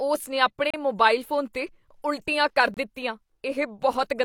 ਉਸ ਨੇ ਆਪਣੇ ਮੋਬਾਈਲ ਫੋਨ 'ਤੇ ਉਲਟੀਆਂ ਕਰ ਦਿੱਤੀਆਂ। ਇਹ ਬਹੁਤ